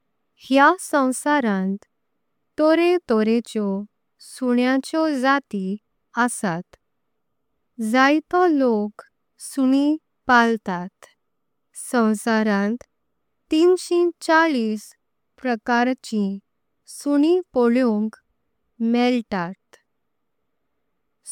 ह्या संसारांत तारे तारेच्यो सुन्नेचय़ो जाती असात। जायतो लोक सुन्नीम पळटतात संसारांत तिनशी। शैंआलिस प्रकारीं सुन्नीं पळ्ळेउंक मेळतात